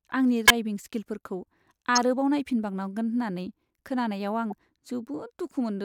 आंनि ड्रायभिं स्किलफोरखौ आरोबाव नायफिनबावनांगोन होन्नानै खोनानायाव आं जोबोद दुखु मोनदों।